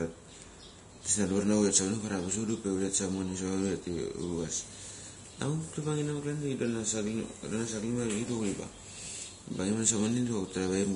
tisnanbrahut ia asik huretsque, huresaque ngu kuria anbas hut da huretsamonep huret urugas. Auk tibang inamak klan da tidonanas sa glem hut klan. Ti donanas glem hut avichei da huri bang. Huri bang i mone samone diva hutra ava vaim